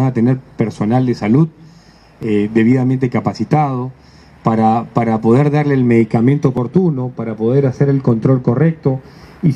a tener personal de salud eh, debidamente capacitado para, para poder darle el medicamento oportuno, para poder hacer el control correcto y